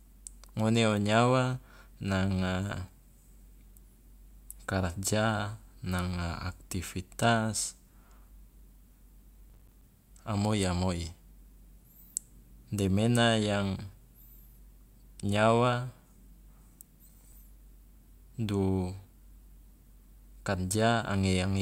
ngone o nyawa nanga karja, nanga aktivitas amoi amoi, demena yang nyawa du karja ange ange